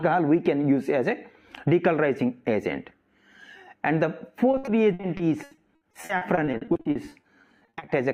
alcohol we can use as a decolorizing agent. And the fourth reagent is safranin, which is act as a